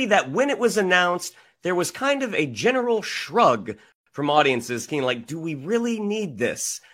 that, when it was announced, there was kind of a general shrug from audiences, kind of like, do we really need this?